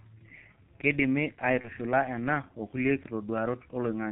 Keidimi aitushula ena o kulie kitoduarot oloingange.